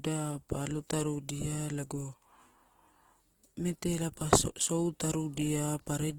lida pa alotarudia lago, mete pa sou tarudia pa